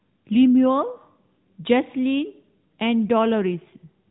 Lemuel Jaslene and Doloris